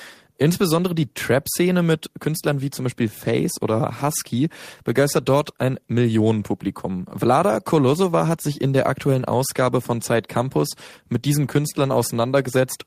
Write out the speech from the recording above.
Insbesondere die Trap-Szene mit Künstlern wie zum Beispiel Face oder Husky begeistert dort ein Millionenpublikum. Vlada Kolosova hat sich in der aktuellen Ausgabe von Zeit Campus mit diesen Künstlern auseinandergesetzt